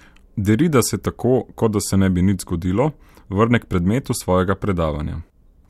Derrida se tako, kot da se ne bi nič zgodilo, vrne k predmetu svojega predavanja.